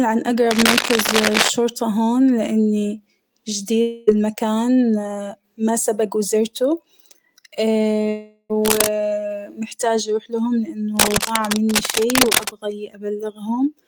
عن أقرب مركزشرطة هون ، لأني جديد بالمكان ،ما سبق وزرته و محتاج اروحلهم لانه ضاع منى شيء وأبغى ابلغهم،